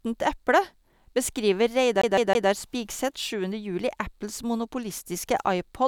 råttent eple» beskriver Reidar Spigseth 7. juli Apples monopolistiske iPod-